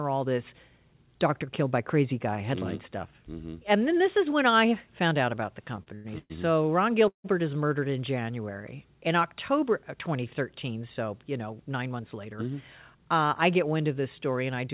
all this doctor killed by crazy guy headline mm-hmm. stuff. Mm-hmm. And then this is when I found out about the company. Mm-hmm. So Ron Gilbert is murdered in January. In October 2013, so, you know, nine months later, mm-hmm. uh, I get wind of this story and I do